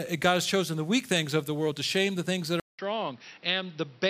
uh, God has chosen the weak things of the world to shame the things that are strong, and the